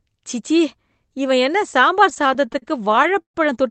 சீச்சீ! இவன் என்ன சாம்பார் சாதத்துக்கு வாழைப்பழம்